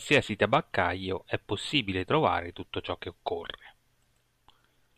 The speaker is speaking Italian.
qualsiasi tabaccaio è possibile trovare tutto ciò che occorre.